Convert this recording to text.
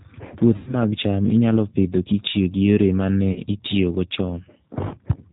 Puothe mag cham inyalo Pidho kitiyo gi yore ma ne itiyogo chon